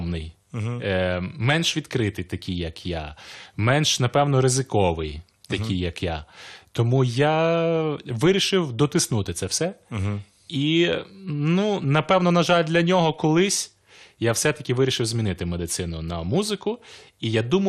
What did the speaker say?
скромний, угу. е, менш відкритий, такий, як я, менш, напевно, ризиковий, такий, угу. як я. Тому я вирішив дотиснути це все. Угу. І, ну, напевно, на жаль, для нього колись я все-таки вирішив змінити медицину на музику. І я